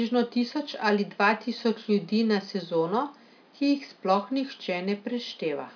tisoč ali dva tisoč ljudi na sezono, ki jih sploh nihče ne prešteva.